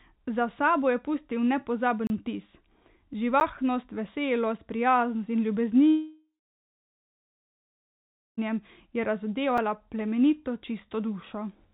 Za sabo je pustil nepozaben vtis: 'Živahnost, veselost, prijaznost in ljubeznivost, obnašanjem, je razodevala plemenito, čisto dušo.